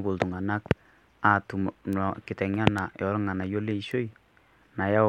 iltung'anak atum ina kiteng'ena eolng'anayio leishoi nayau